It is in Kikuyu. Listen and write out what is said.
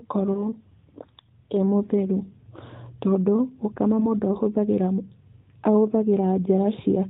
gũkorwo e mũtheru, tondũ gũkama mũndũ ahũthagĩra ahũthagĩra njara ciake.